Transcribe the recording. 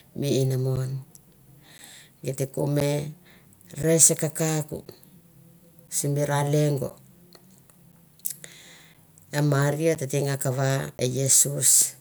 mi inamon. Geit te ko me res kakauk simi mi ra lengo. E maria tete nga kava e iesus